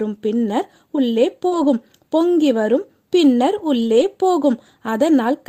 வரும் பின்னர் உள்ளே போகும் பொங்கி வரும் பின்னர் உள்ளே போகும் அதனால்